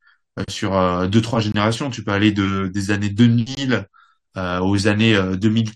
euh, sur euh, deux, trois générations. Tu peux aller de, des années 2000 euh, aux années euh, deux mille